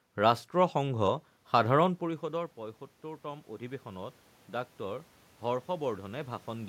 ৰাষ্ট্ৰসংঘ সাধাৰণ পৰিষদৰ ৭৫তম অধিবেশনত ডাঃ হৰ্ষ বৰ্ধনে ভাষণ